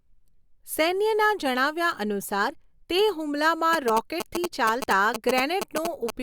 સૈન્યના જણાવ્યા અનુસાર, તે હુમલામાં રોકેટથી ચાલતા ગ્રેનેડનો